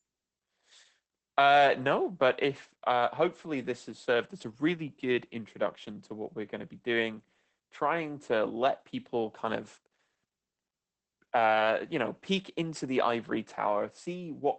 Uh, no, but if uh, hopefully this has served as a really good introduction to what we're going to be doing, trying to let people kind of, uh, you know, peek into the ivory tower, see what